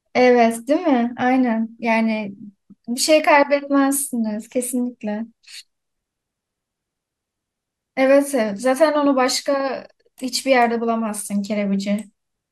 Evet, değil mi? Aynen. Yani bir şey kaybetmezsiniz kesinlikle. Evet, evet. Zaten onu başka hiçbir yerde bulamazsın kerebici.